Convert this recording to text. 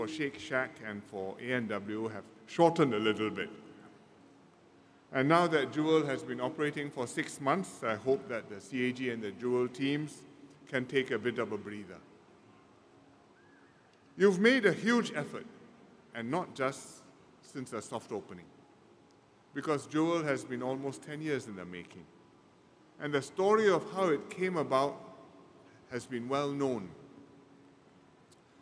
Shake Shack and for A&W have shortened a little bit. And now that Jewel has been operating for six months, I hope that the CAG and the Jewel teams can take a bit of a breather. You've made a huge effort, and not just since the soft opening, because Jewel has been almost 10 years in the making. And the story of how it came about has been well known.